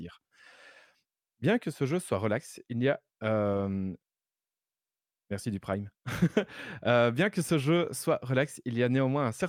dire. Bien que ce jeu soit relax, il y a. Merci du Prime. bien que ce jeu soit relax, il y a néanmoins un certain